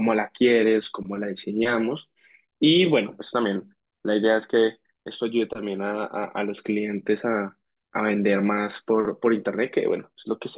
cómo la quieres, cómo la diseñamos. Y bueno, pues también la idea es que esto ayude también a, a- a los clientes a, a vender más por, por internet, que bueno, es lo que se